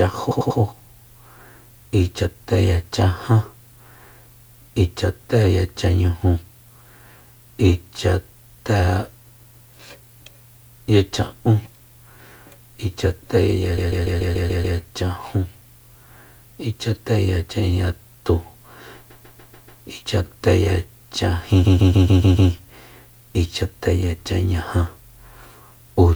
ichateyachajan ichateyachanñujú ichateyachan'ún ichateyachajun ichateyachanyatu ichateyachajin ichateyachanñaja